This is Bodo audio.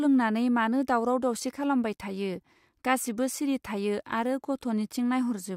लोंनानै मानो दावराव दावसि खालामबाय थायो! गासिबो सिरि थायो आरो गथ'निथिं नायहरजोबो.